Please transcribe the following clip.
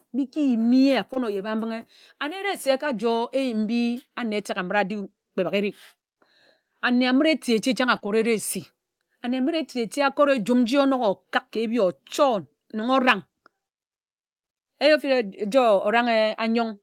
eki yim ye afōn ogyebambinghe. And eri se eka jo eyim mbi ane etek amira adui kpe bagha edi. ane amire eti-eti chan okora eresi ane amire eti-eti okore ejum nji onōk okak ka ebi ochōr nnon orang ere fid